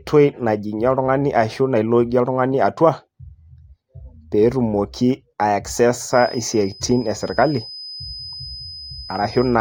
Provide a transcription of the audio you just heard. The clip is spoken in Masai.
najing'ie oltungani atua, pee etumoki aecessesa isiatin e sirkali arashu